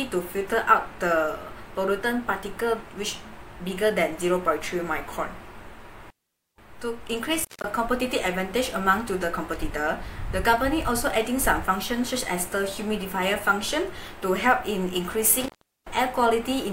to filter out the pollutant particle which bigger than 0.3 micron. To increase competitive advantage among to the competitor, the company also adding some functions such as the humidifier function to help in increasing air quality in